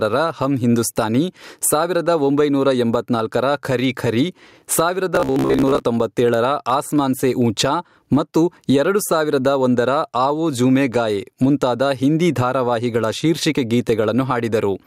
ಹಮ್ ಹಿಂದೂಸ್ತಾನಿ , ಸಾವಿರದ ಒಂಬೈನೂರ ಎಂಬತ್ನಾಲ್ಕರ ಖರೀ ಖರೀ, ಸಾವಿರದ ಒಂಬೈನೂರ ತೊಂಬತ್ತೇಳರ ಆಸ್ಮಾನ್ ಸೇ ಊಂಚಾ ಮತ್ತು ಎರಡು ಸಾವಿರದ ಒಂದರ ಆವೋ ಝೂಮೇ ಗಾಯೇ ಮುಂತಾದ ಹಿಂದಿ ಧಾರಾವಾಹಿಗಳ ಶೀರ್ಷಿಕೆ ಗೀತೆಗಳನ್ನು ಹಾಡಿದರು,